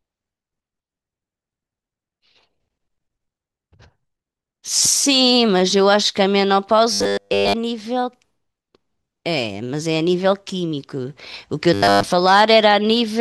Sim, mas eu acho que a menopausa é a nível. É, mas é a nível químico. O que eu estava a falar era a nível